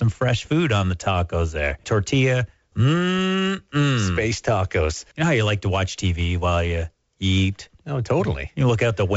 some fresh food on the tacos there. Tortilla, mmm, Space tacos. You know how you like to watch TV while you eat? Oh, totally. You look out the